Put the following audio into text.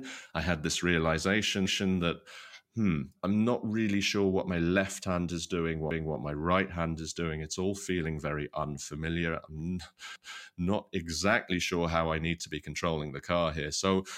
I had this realization that hmm, I'm not really sure what my left hand is doing, what my right hand is doing. It's all feeling very unfamiliar. I'm not exactly sure how I need to be controlling the car here. So